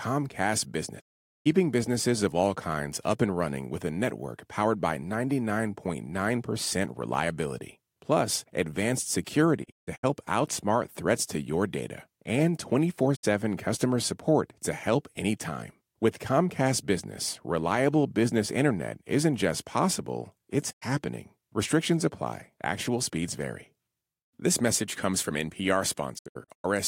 Comcast Business. Keeping businesses of all kinds up and running with a network powered by 99.9% reliability, plus advanced security to help outsmart threats to your data, and 24 7 customer support to help anytime. With Comcast Business, reliable business internet isn't just possible, it's happening. Restrictions apply, actual speeds vary. This message comes from NPR sponsor RSM.